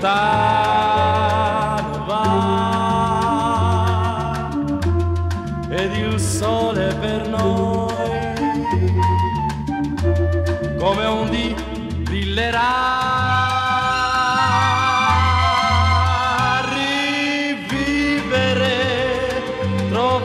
lontano va, ed il sole per noi come un dì brillerà.